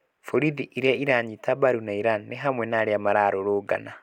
Borithi iria iranyita mbaru na Iran ni hamwe na aria mararũrũngana.